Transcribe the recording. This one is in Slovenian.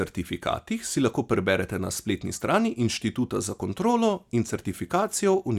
certifikatih si lahko preberete na spletni strani Inštituta za kontrolo in certifikacijo